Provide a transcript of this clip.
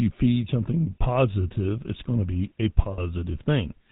you feed something positive, it's going to be a positive thing.